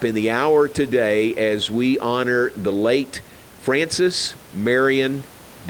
in the hour today as we honor the late Francis Marion.